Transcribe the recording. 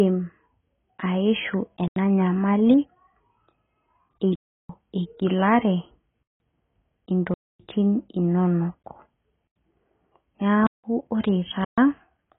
ayishu ena nyamali eitu wigilira ntokitin neeku ore